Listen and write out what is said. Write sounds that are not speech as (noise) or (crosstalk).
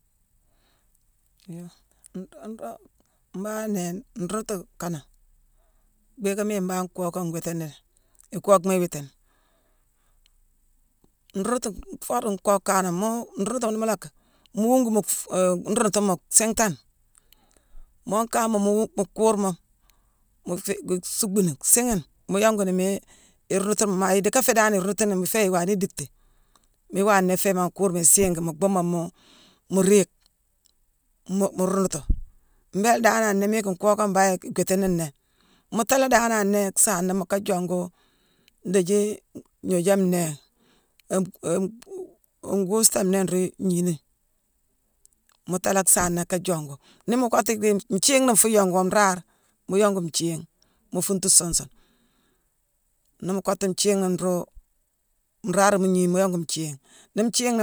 Yoo nroog- nroog- mbanghane nnéé nruudutu kaanangh, bhééka miine mbangh nkookane ngwiitini ni. Ikookhma iwiitine. Nruudutu foora nkookh kaaname, muu-nruundutu nii mu locki, mu wuungu mu (hesitation) mu nruudutuma siinghtane, moo kaama mu- wuu- mu kuurma-mu-féé-suuckbuni siighine, mu yonguni mii iruundutuma. Maa idicka fhéé dan iruunduma iféé iwaane idickti. Mii iwaana iféé maangh nkuurma isiigima, muu bhuuma mu riig, mu ruundutu. Mbééla danane nii mu yick nkookh kane mbangh igwiitini nnéé, mu taalé danane nnéé saana ka jongu ndiijii-gnoojame nnéé- am- am- wuu nkuusame nnéé nruu gniini, mu taala saana ka jongu. Nii mu kottu dii nthiigh na nfuu yongu, oo nraare, mu jongu nthiigh, mu fuuntu suun sune. Nii mu kottu nthiigh nruu-nraare la mu gnii, mu yongu nthiigh. Nii nthiigh naa